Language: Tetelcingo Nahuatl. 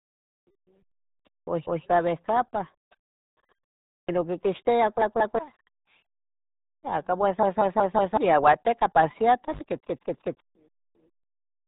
uhm, porqui cah behcapa, yeh ino quiqixtia cocina, neh como sa amo nicpia iquiu niauanticah pa siempre niquitzticah, uhm, uhm.